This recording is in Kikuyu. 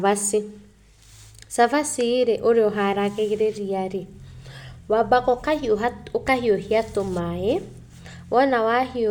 cabaci. Cabaci rĩ, ũrĩa ũharagĩrĩria rĩ, wambaga ũkahiũha, ũkahiũhia tũmaĩ, wona wahiũhia